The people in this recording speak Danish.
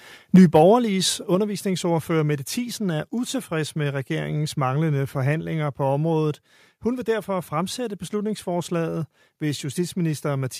Nye Borgerliges undervisningsordfører Mette Thiesen er utilfreds med regeringens manglende forhandlinger på området. Hun vil derfor fremsætte beslutningsforslaget, hvis justitsminister Mathias